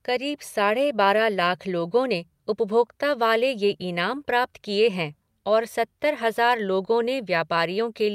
करीब साढ़े बारह लाख लोगों ने उपभोक्ता वाला ये इनाम प्राप्त किए हैं और सत्तर हजार लोगों ने व्यापारियों के